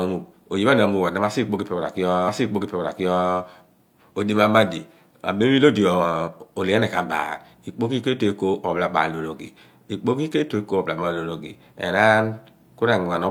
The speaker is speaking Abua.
Oye ana amuugh bo na ma sighe ikpoki phọ ipe phọ na ra ki oḏiom a maḏi. Ikpoki ke tue eko ophalaḇaal olhoghi. Enaan ku re"ngo ghan